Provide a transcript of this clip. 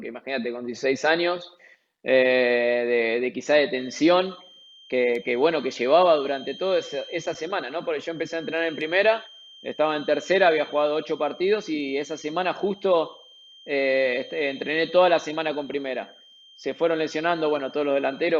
imagínate con 16 años, eh, de, quizá de tensión, que, bueno, que llevaba durante toda esa, semana, ¿no? Porque yo empecé a entrenar en primera, estaba en tercera, había jugado ocho partidos y esa semana justo eh, este, entrené toda la semana con primera. Se fueron lesionando, bueno, todos los delanteros